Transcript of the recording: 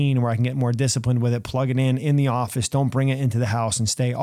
where I can get more disciplined with it, plug it in in the office, don't bring it into the house and stay